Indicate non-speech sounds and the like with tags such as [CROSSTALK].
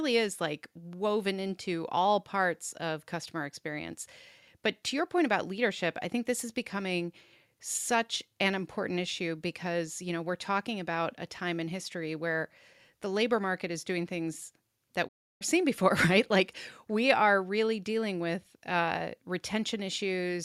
really is like woven into all parts of customer experience. But to your point about leadership, I think this is becoming such an important issue because, you know, we're talking about a time in history where the labor market is doing things that seen before, [LAUGHS] right? Like we are really dealing with uh, retention issues,